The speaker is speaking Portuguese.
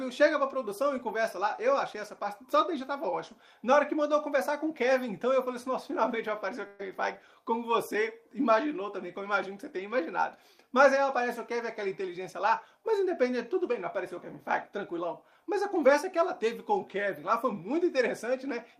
chega pra produção e conversa lá. Eu achei essa parte, só daí já tava ótimo. Na hora que mandou conversar com o Kevin, então eu falei assim, nossa, finalmente vai aparecer o Kevin Feige como você, imaginou também, como imagino que você tenha imaginado. Mas aí aparece o Kevin, aquela inteligência lá, mas independente, tudo bem, não apareceu o Kevin Feige, tranquilão. Mas a conversa que ela teve com o Kevin lá foi muito interessante, né?